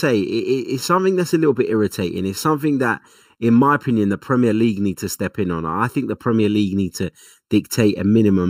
say, it's something that's a little bit irritating. It's something that, in my opinion, the Premier League need to step in on. I think the Premier League need to dictate a minimum